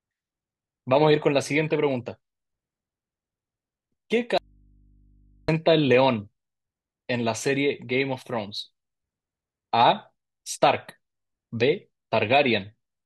Vamos a ir con la siguiente pregunta. ¿Qué representa el león en la serie Game of Thrones? A. Stark. B. Targaryen.